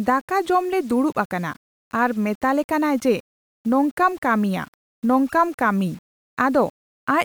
ᱫᱟᱠᱟ ᱡᱚᱢ ᱞᱮ ᱫᱩᱲᱩᱵ ᱟᱠᱟᱱᱟ ᱟᱨ ᱢᱮᱛᱟᱞᱮ ᱠᱟᱱᱟᱭ ᱡᱮ ᱱᱚᱝᱠᱟᱢ ᱠᱟᱹᱢᱤᱭᱟ, ᱱᱚᱝᱠᱟᱢ ᱠᱟᱹᱢᱤᱭ᱾ ᱟᱫᱚ ᱟᱡ